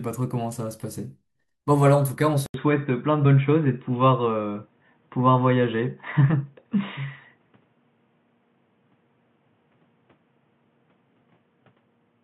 pas trop comment ça va se passer. Bon voilà, en tout cas, on se souhaite plein de bonnes choses et de pouvoir, euh, pouvoir voyager.